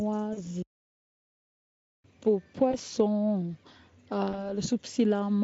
chinoizy, p. poisson, lasopy